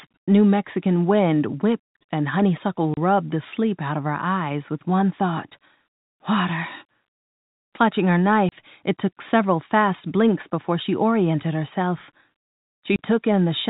New Mexican wind whipped, and Honeysuckle rubbed the sleep out of her eyes with one thought water. Clutching her knife, it took several fast blinks before she oriented herself. She took in the